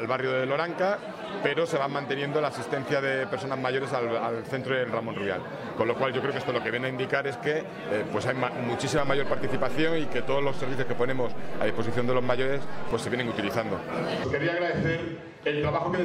barrio de Loranca, pero se va manteniendo la asistencia de personas mayores al, centro del Ramón Rubial. Con lo cual yo creo que esto lo que viene a indicar es que eh, pues hay muchísima mayor participación y que todos los servicios que ponemos a disposición de los mayores pues se vienen utilizando. Quería agradecer el trabajo que